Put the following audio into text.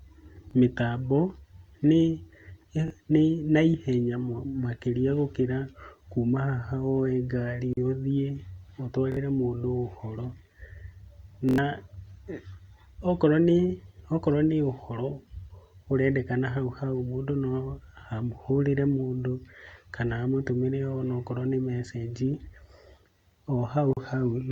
mĩtambo nĩ naihenya mũno makĩria gũkĩra kũma haha woe ngari ũthĩ ũtwarĩre mũndũ ũhoro. Na okorwo nĩ ũhoro ũrendekana hau hau mũndũ no ahũrĩre mũndũ kana amũtũmĩre okorwo nĩ mesĩnji o hau hau